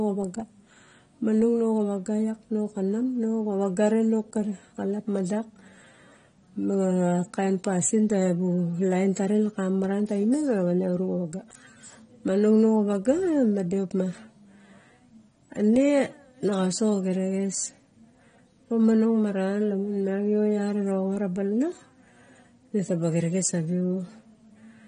xa vaga, manong nao xa vaga iak hes xanam has xa vaga nen madak, ma kaen pasim kaba laen taren lok. Ka maran tawi mem, mono nau xa vaga evade opma me ne xao soxo a xerexes momonong maran, lamun yao yat erongat a balana etaba, etaba xerexe taveo,